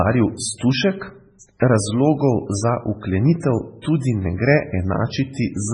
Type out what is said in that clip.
Stušek, razlogov za vklenitev tudi ne gre enačiti